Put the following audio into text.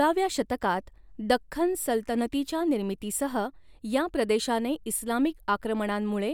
सोळाव्या शतकात दख्खन सल्तनतीच्या निर्मितीसह या प्रदेशाने इस्लामिक आक्रमणांमुळे